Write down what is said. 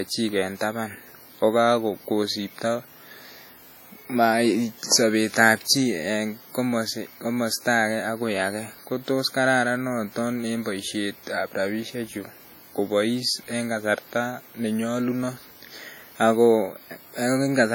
chechik en taban ko kokosibto sobetab chii en komosto akee akoi akee kotos kararan noton en boishetab rabishechu kobois en kasarta nenyolunot ak ko eng